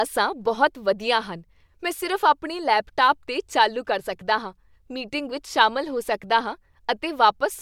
ਕਲਾਸਾਂ ਬਹੁਤ ਵਧੀਆ ਹਨ ਮੈਂ ਸਿਰਫ਼ ਆਪਣੇ ਲੈਪਟਾਪ 'ਤੇ ਚਾਲੂ ਕਰ ਸਕਦਾ ਹਾਂ, ਮੀਟਿੰਗ ਵਿੱਚ ਸ਼ਾਮਲ ਹੋ ਸਕਦਾ ਹਾਂ ਅਤੇ ਵਾਪਸ